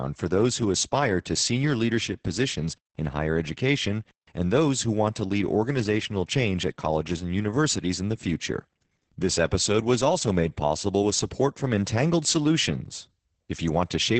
for those who aspire to senior leadership positions in higher education and those who want to lead organizational change at colleges and universities in the future. This episode was also made possible with support from Entangled Solutions. If you want to shape